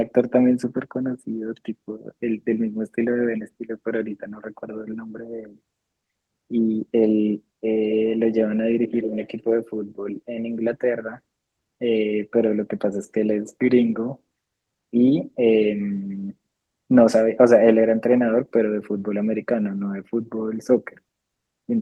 actor también súper conocido, tipo, el del mismo estilo de Ben Stiller, pero ahorita no recuerdo el nombre de él. Y él eh, lo llevan a dirigir un equipo de fútbol en Inglaterra, eh, pero lo que pasa es que él es gringo y eh, no sabe, o sea, él era entrenador, pero de fútbol americano, no de fútbol soccer.